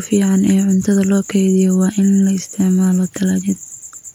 fiican ee cuntada loo kaydiyo waa in la isticmaalo talaajad.